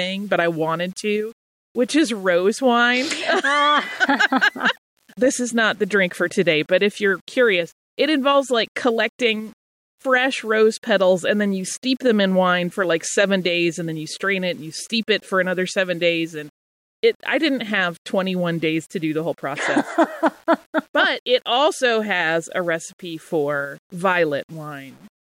thing, but I wanted to, which is rose wine. this is not the drink for today, but if you're curious, it involves like collecting fresh rose petals and then you steep them in wine for like seven days and then you strain it and you steep it for another seven days and it i didn't have 21 days to do the whole process but it also has a recipe for violet wine